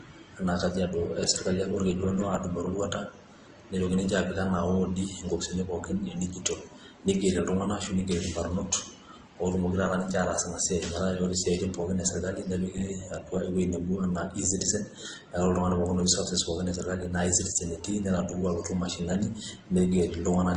neitoki ninche aapik iward inkopisini pooki edigital, neigeri ilbarnot ootumoki ataas ina siai, nepiki intokiti pooki E-citicen metaa orentokiti pooki esirkali etii ine teniyieu intkiti pooki esirkali nipik E-Citizen.